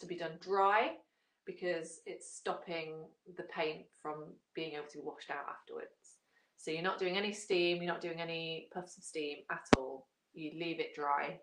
to be done dry because it's stopping the paint from being able to be washed out afterwards. So you're not doing any steam, you're not doing any puffs of steam at all. You leave it dry.